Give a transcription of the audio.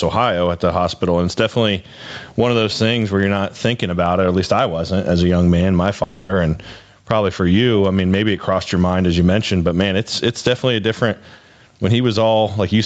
ohio at the hospital and it's definitely one of those things where you're not thinking about it or at least i wasn't as a young man my father and probably for you. I mean, maybe it crossed your mind as you mentioned, but man, it's it's definitely a different. When he was all like you